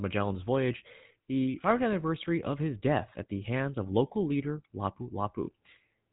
Magellan's voyage, the 500th anniversary of his death at the hands of local leader Lapu Lapu,